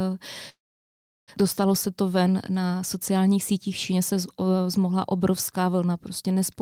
Eh, dostalo se to ven na sociálních sítích. V Číně se eh, zmohla obrovská vlna prostě